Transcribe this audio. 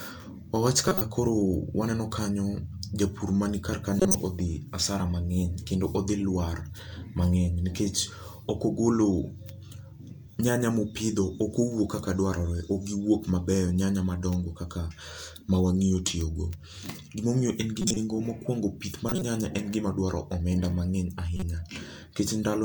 wawach kaka koro waneno kanyo japur mani kar kanyono oyudo asara mangeny kendo kendo odhi lwar mang'eny nikech nyanya mopidho ok owuok kaka dwarore ok gi wuok mabeyo nyanya madongo kaka mawangeyo tiyo go ,gimo miyo en gi nengo mokuongo pith mar nyanya en gima dwaro omenda mang'eny ahinya nikech ndalo